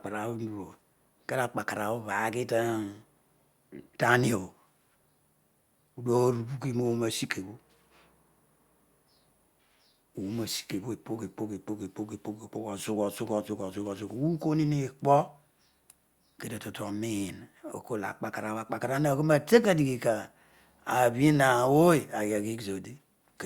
akpamabtrobtro ugill obho edio akpakanah obho aghi ta hrobtro kedio arubhi rooma sikebtro ooro asike btw ipogh ipoy ozugh ukooninm ikpo, kedio totuoroin, akool akpakarabh akpakarabh akool itakodighi ka btun ooy aghi ahjigh zosi